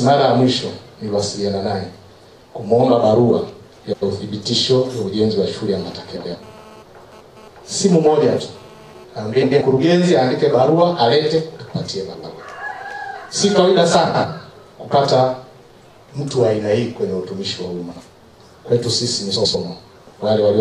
mara ya mwisho niliwasiliana naye kumwomba barua ya uthibitisho ya ujenzi wa shule ya matakeo Simu moja tu, ambie mkurugenzi aandike barua, alete akupatie barua. Si kawaida sana kupata mtu wa aina hii kwenye utumishi wa umma kwetu sisi ni somo. Wale